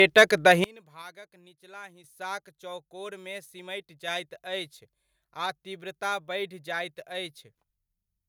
पेटक दहिन भागक निचला हिस्साक चौकोरमे सिमटि जाइत अछि आ तीव्रता बढ़ि जाइत अछि।